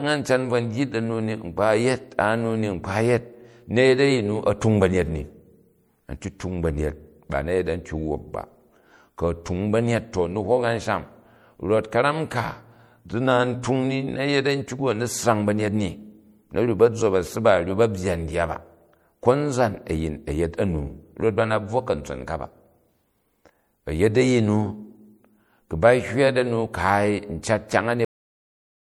a n cat n bvo dye da̱ mi ni nkpa yet, na̱ yet a̱yin nu, a̱ tung banyet ni, a̱ntyu tung banyet, ba na̱ yet a̱ntyal wop ba, ku̱ a tmy lanyet to n ni hok an sham rot ka̱ram ka zi na n tuy ni, na̱ yet antyuk u a̱ni ssany banyet ni na̱ ryok ba zzop a̱ssi ba, a̱ ryok ba byyan ndya ba. Konza a̱yin a̱ yet anu rot ba na bvwo ka̱ntson ka ba. A̱ yet a̱yin nu, ku̱ ba hywa da nu kaai n cat kyang ani